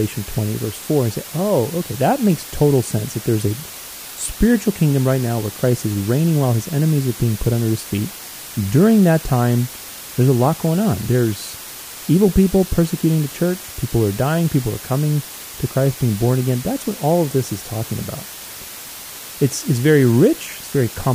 20, verse 4, and say, oh, okay, that makes total sense that there's a spiritual kingdom right now where Christ is reigning while his enemies are being put under his feet. During that time, there's a lot going on. There's evil people persecuting the church, people are dying, people are coming to Christ, being born again. That's what all of this is talking about. It's, it's very rich, it's very